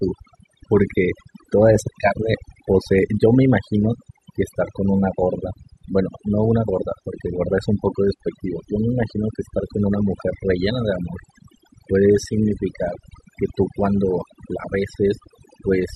tú, porque toda esa carne posee, yo me imagino que estar con una gorda, bueno, no una gorda, porque gorda es un poco despectivo, yo me imagino que estar con una mujer rellena de amor puede significar que tú cuando la beses, pues